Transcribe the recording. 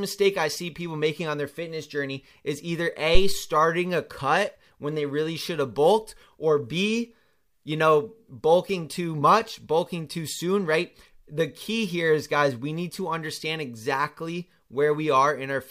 mistake I see people making on their fitness journey is either A, starting a cut when they really should have bulked, or B, you know, bulking too much, bulking too soon, right? The key here is, guys, we need to understand exactly where we are in our